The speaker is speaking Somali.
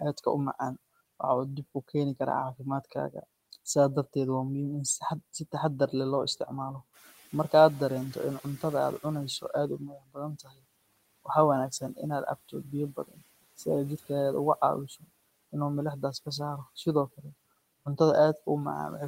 aadka u macaan waxa uu dhib ku keeni karaa caafimaadkaaga, sidaa darteed waa muhiim in si taxaddar leh loo isticmaalo. Marka aad dareento in cuntada aad cunayso ay aad u milix badan tahay, waxaa wanaagsan in aad cabto biyo badan si ay jirkaaga uga caawiso inuu milixdaas ka saaro. Sidoo kale, cuntada aadka u macaan waxay